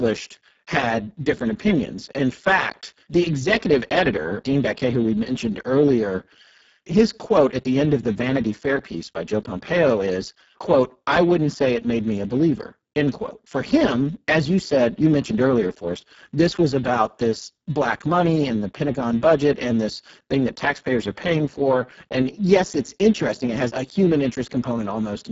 published had different opinions. In fact, the executive editor, Dean Baquet, who we mentioned earlier, his quote at the end of the Vanity Fair piece by Joe Pompeo is, quote, I wouldn't say it made me a believer, End quote. For him, as you said, you mentioned earlier, Forrest, this was about this black money and the Pentagon budget and this thing that taxpayers are paying for. And yes, it's interesting. It has a human interest component almost